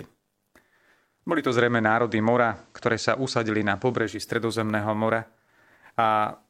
Boli to zrejme národy mora, ktoré sa usadili na pobreží Stredozemného mora a